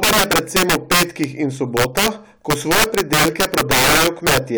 Dober je predvsem ob petkih in sobotah, ko svoje pridelke prodajajo kmetje.